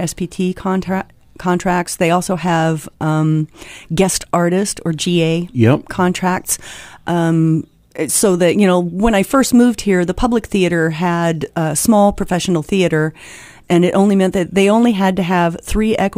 SPT contracts. They also have um, guest artist or GA yep. contracts. Um, so that you know, when I first moved here, the public theater had a uh, small professional theater and it only meant that they only had to have three equity